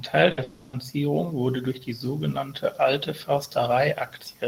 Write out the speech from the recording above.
Teil der Finanzierung wurde durch die so genannte „Alte-Försterei-Aktie“